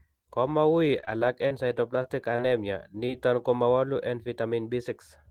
Komawuuy alak en sideroblastic anemia, niiton komawalu en vitamin B6 .